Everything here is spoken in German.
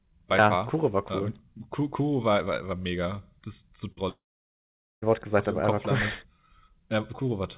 By ja, far. Kuro war cool. Ähm, Ku Kuro war, war, war, mega. Das ist zu drollig. Wort gesagt, aber einfach cool. Ja, Kuro war